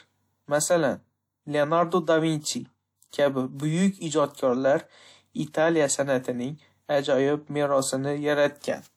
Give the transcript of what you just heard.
masalan, Leonardo da Vinci kabi buyuk ijodkorlar Italiya san'atining ajoyib merosini yaratgan.